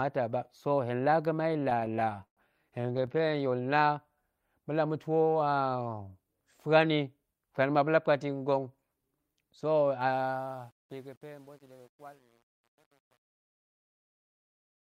kamata ba, so hen laa ga̱mai lala hen ga̱pe hen yool na ma̱la ma̱twoo a fuan yi fuan nɗe la puat yi ngong, so aa bi ga̱pe hen tong ɓoot ta̱ degən ƙwal hen tong ɓool deɣa del ƙwal ngam ba, so